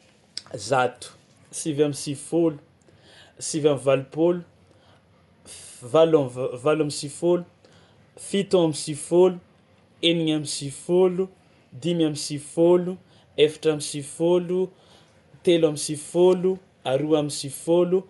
Zato, sivy amby sivifôlo, sivy amby valopôlo, f- valo am'va- valo amby sivifôlo, fito amby sivifôlo, enigna amby sivifôlo, dimy amby sivifôlo, efatra am'sivifôlo, telo am'sivifôlo, aroa am'sivifôlo,